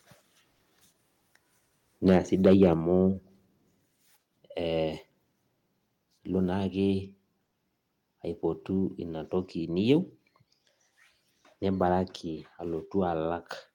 na sidai amu ilo naake aipotu inatoki niyieu nibaraki alotu alak